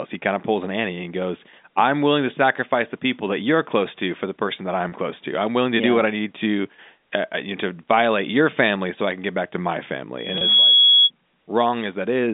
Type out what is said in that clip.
else. He kind of pulls an Annie and goes, "I'm willing to sacrifice the people that you're close to for the person that I'm close to. I'm willing to yeah. do what I need to, uh, uh, you know, to violate your family so I can get back to my family." And it's like wrong as that is,